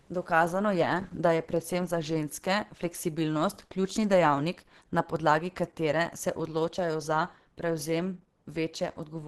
Dokazano je, da je predvsem za ženske fleksibilnost ključni dejavnik, na podlagi katere se odločajo za prevzem večje